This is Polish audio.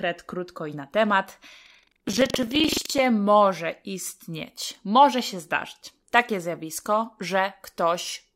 krótko i na temat. Rzeczywiście może istnieć, może się zdarzyć takie zjawisko, że ktoś